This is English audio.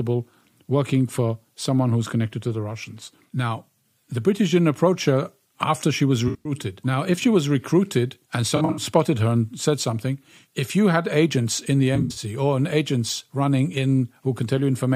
working for someone who's connected to the Russians. Now, the British didn't approach her after she was recruited. Now, if she was recruited and someone spotted her and said something, if you had agents in the embassy or an agents running in who can tell you